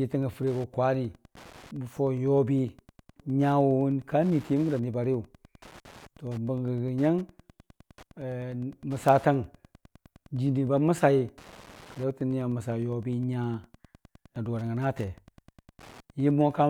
titanga fərii agʊ kwani, bafaʊ yobi wʊ nya wʊ ka n'niitən yəm gəra nibariyʊ bəri gərə nyang məsatang jii ni ba məsai kai daʊtən goni a məsa yobi nyai na dʊ anəngnga naate, noyəmo kamənə